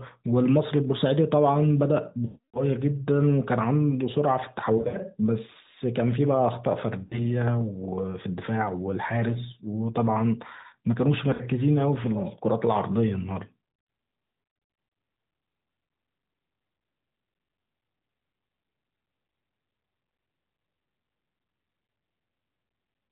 والمصري البورسعيدي طبعا بدأ بداية قوية جدا وكان عنده سرعة في التحولات بس كان فيه بقى أخطاء فردية وفي الدفاع والحارس وطبعا ما كانوش مركزين أوي في الكرات العرضية النهاردة